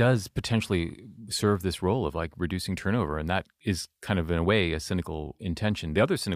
does potentially serve this role of like reducing turnover. And that is kind of, in a way, a cynical intention. The other cynical